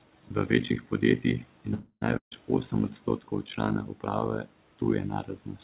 V večjih podjetjih je največ osem odstotkov članov uprave tuje narodnosti.